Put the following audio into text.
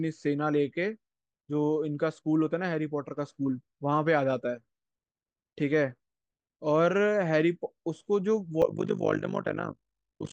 सेना लेके जो इनका स्कूल होता है ना हैरी पॉटर का स्कूल वहां पे आ जाता है ठीक है और हैरी उसको जो वो, वो जो वोल्डेमॉर्ट है ना